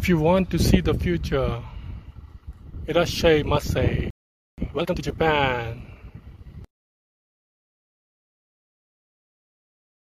you want to see the future, Irashai Masai. Welcome to Japan.